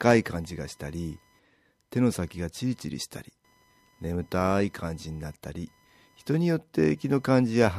かい感じがしたり手の先がチリチリしたり眠たい感じになったり人によって気の感じや